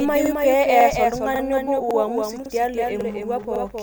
Meidimayu peyie ees oltung'ani obo uamusi tialo emurua pooki